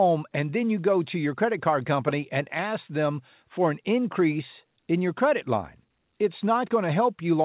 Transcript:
home, and then you go to your credit card company and ask them for an increase in your credit line. It's not going to help you